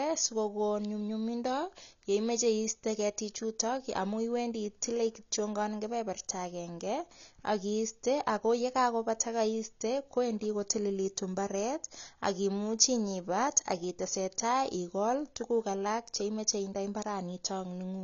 sikokonin nyuyumindo yanimache site ketik chuton amun iwendii itile kityo kebeberta agenge akiste ak yegakobata yekaiste kowendi kotilikitun imbaret akimuchi inyon ibat tesetai igol tuguk alak chemache inde imbaraniton